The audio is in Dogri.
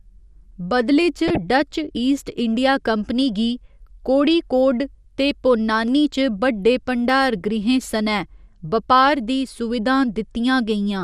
बदले च डच ईस्ट इंडिया कंपनी गी कोड़िकोड ते पोन्नानी च बड्डे भंडारगृहें सनै बपार दी सुविधां दित्तियां गेइयां।